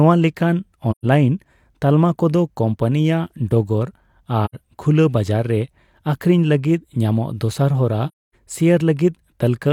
ᱞᱮᱠᱟᱱ ᱚᱱᱞᱟᱭᱤᱱ ᱛᱟᱞᱢᱟ ᱠᱚᱫᱚ ᱠᱳᱢᱯᱟᱱᱤᱭᱟᱜ ᱰᱚᱜᱚᱨ ᱟᱨ ᱠᱷᱩᱞᱟᱹ ᱵᱟᱡᱟᱨ ᱨᱮ ᱟᱹᱠᱷᱨᱤᱧ ᱞᱟᱹᱜᱤᱫ ᱧᱟᱢᱚᱜ ᱫᱚᱥᱟᱨ ᱦᱚᱨᱟ ᱥᱮᱭᱟᱨ ᱞᱟᱹᱜᱤᱫ ᱛᱟᱞᱠᱟᱹ